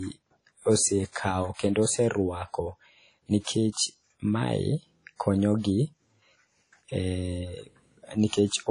osekawo kendo oserwako nikech ma konyo gi nikech